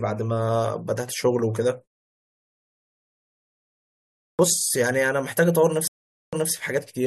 بعد ما بدات الشغل وكده بص يعني انا محتاج اطور كتير